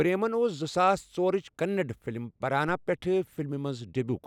پریمَن اوس زٕساس ژۄرٕچ کنڑ فِلم پرانا پٮ۪ٹھٕ فِلمہِ منٛز ڈیبیو